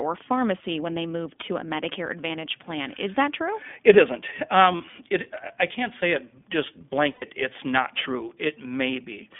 or pharmacy when they move to a Medicare Advantage plan? Is that true? It isn't. Um, it, I can't say it just blanket, it's not true. It may be.